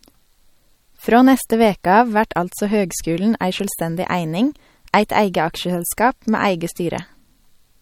Frå neste veke av vert altså høgskulen ei sjølvstendig eining, eit eige aksjeselskap med eige styre.